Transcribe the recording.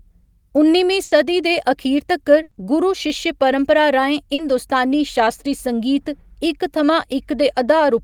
उन्निमीं सदी दे अखीर तक्कर, गुरु शिश्य परंपरा राहें हिंदुस्तानी शास्त्री संगीत इक थमां इक दे अधार